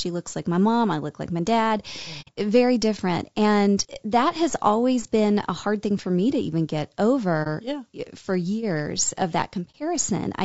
looks like my mom. I look like my dad. Yeah. Very different. And that has always been a hard thing for me to even get over yeah. for years of that comparison. I